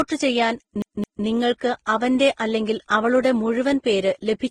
റിപ്പോർട്ടുചെയ്യാൻ നിങ്ങൾക്ക് അവന്റെ അല്ലെങ്കിൽ അവളുടെ മുഴുവൻ പേര്